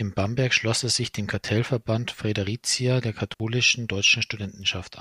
In Bamberg schloss er sich dem Cartellverband "Fredericia" der Katholischen Deutschen Studentenschaft